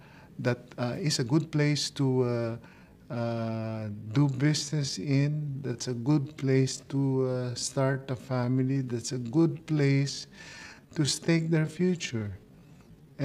that uh, is a good place to uh, uh, do business in, that's a good place to start a family, that's a good place to stake their future.